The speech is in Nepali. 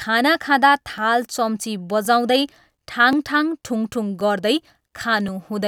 खाना खाँदा थाल चम्ची बजाउँदै ठाङठाङ ठुङठुङ गर्दै खानु